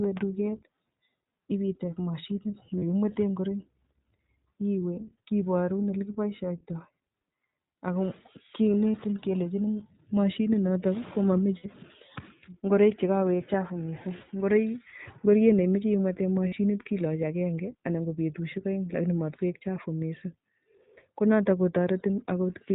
duket ibeiteb mashinit nekimweten ingoroik, iwe kiborun ole koboiishoitoi, ako kinetin kele mashinit noton komomoche ngoroik chekokoik chafu missing, ingoroik I chemoche imweten mashinit kiloochi avenge anan ko betusiek oeng lakini matkooik chafu missing. Konoton kotoretin okot